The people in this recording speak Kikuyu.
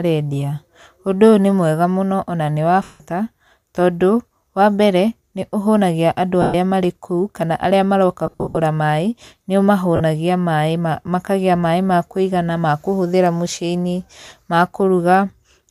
arendia. Ũndũ ũyũ nĩ mwega mũno ona nĩ wa bata, tondũ wa mbere, nĩ ũhũnagia andũ arĩa marĩ kũu kana arĩa maroka kũgũra maĩ nĩ ũmahũnagia maĩ, makagĩa maĩ ma kũigana ma kũhũthĩra mũciĩ-inĩ, ma kũruga,